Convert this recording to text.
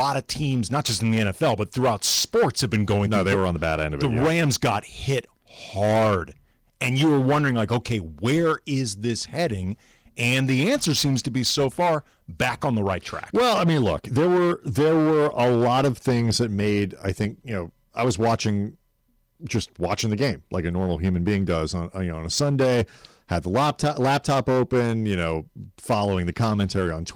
of teams not just in the NFL but throughout sports have been going no, through they the, were on the bad end of the it the Rams got hit hard and you were wondering like okay where is this heading and the answer seems to be so far back on the right track well i mean look there were there were a lot of things that made i think you know i was watching just watching the game like a normal human being does on you know on a sunday had the laptop laptop open you know following the commentary on